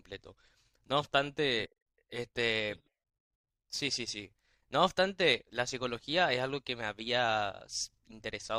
completo. No obstante, este, Sí, sí, sí. No obstante, la psicología es algo que me había s- interesado